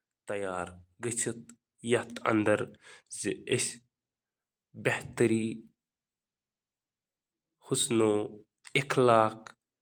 طٔریٖقہٕ چھُ عام انٹرویوُک سوالَن ہٕنٛدٮ۪ن جوابَن پٮ۪ٹھ عمل کرُن۔ یہِ